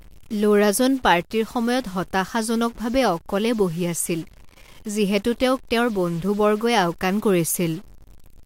ল'ৰাজন পাৰ্টিৰ সময়ত হতাশাজনকভাৱে অকলে বহি আছিল যিহেতু তেওঁক তেওঁৰ বন্ধুবৰ্গই আওকাণ কৰিছিল।